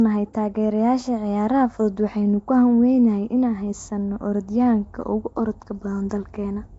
nahay taageerayaasha ciyaaraha fudud waxaanu ku hanweynahay inaanu haysano orodyahanka ugu orodka badan dalkeena.